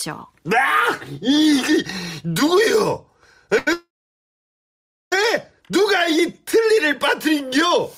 아! 이게 누구요? 에? 누가 이 틀리를 빠뜨린겨?